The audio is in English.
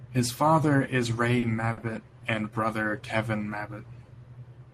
His father is Ray Mabbutt and brother Kevin Mabbutt.